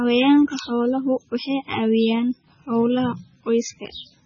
Xayawaanka xooluhu waxay caawiyaan hawlaha qoyska.